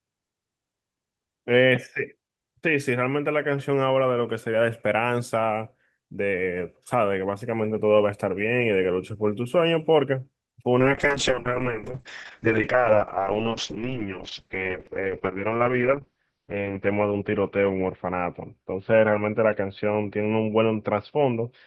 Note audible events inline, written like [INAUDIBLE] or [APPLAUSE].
Eh, [LAUGHS] Sí, sí, realmente la canción habla de lo que sería de esperanza, de, ¿sabes? De que básicamente todo va a estar bien y de que luches por tu sueño, porque fue una canción realmente dedicada a unos niños que eh, perdieron la vida en tema de un tiroteo en un orfanato. Entonces, realmente la canción tiene un buen trasfondo